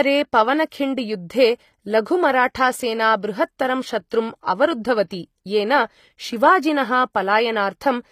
पवनखिण्ड् युद्धे, लघुमराठासेना बृहत्तरं शत्रुम् अवरुद्धवती येन शिवाजिनः पलायनार्थं